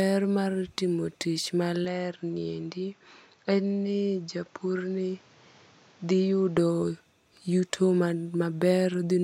ber mar timo tich maler ni endi en ni japur ni dhiyudo yuto maber. Odhi